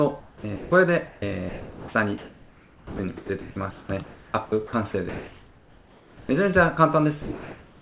と、えー、これで、えー、と下にこっちにも出てきましたねアップ完成ですめちゃめちゃ簡単です